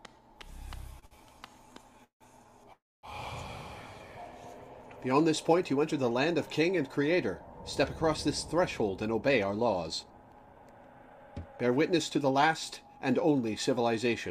Beyond this point, you enter the land of King and Creator. Step across this threshold and obey our laws. Bear witness to the last and only civilization,